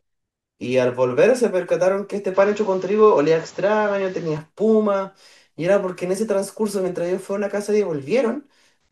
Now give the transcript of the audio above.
Y al volver se percataron que este pan hecho con trigo olía extraño, tenía espuma, y era porque en ese transcurso, mientras ellos fueron a casa y volvieron,